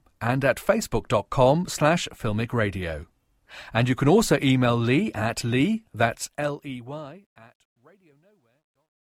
and at facebook.com slash filmicradio. And you can also email Lee at Lee, that's L-E-Y, at radionowhere.org.